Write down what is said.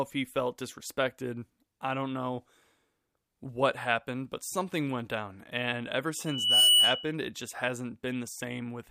if he felt disrespected. I don't know what happened, but something went down. And ever since that happened, it just hasn't been the same with